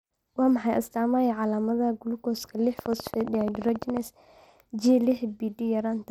Waa maxay astamaha iyo calaamadaha gulukooska liix phosphate dehydrogenase (G lix PD) yaraanta?